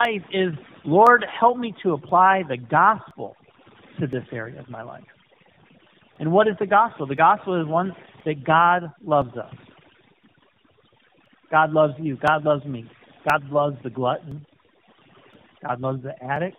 life is Lord, help me to apply the gospel to this area of my life. And what is the gospel? The gospel is one that God loves us. God loves you. God loves me. God loves the glutton. God loves the addict.